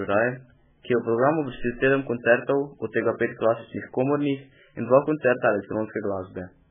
Žuraj, ki je v program uvrstil sedem koncertov, od tega pet klasičnih komornih in dva koncerta elektronske glasbe.